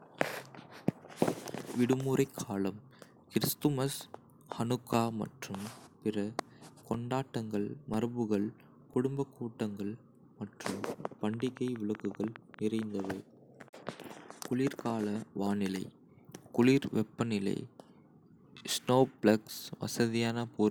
விடுமுறை காலம் Christmas, Hanukkah மற்றும் பிற கொண்டாட்டங்கள், மரபுகள், குடும்பக் கூட்டங்கள் மற்றும் பண்டிகை விளக்குகள் நிறைந்தவை. குளிர்கால வானிலை - குளிர் வெப்பநிலை, ஸ்னோஃப்ளேக்ஸ், வசதியான